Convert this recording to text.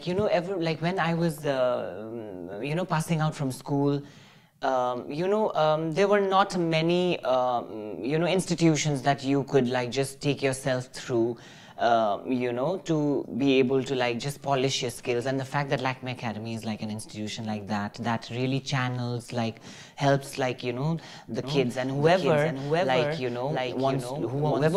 you know, ever like when I was, uh, you know, passing out from school, um, you know, um, there were not many, um, you know, institutions that you could like just take yourself through. Um, you know, to be able to like just polish your skills. And the fact that Lakme Academy is like an institution like that, that really channels, like helps, like, you know, the kids and whoever, like, you know, wants, whoever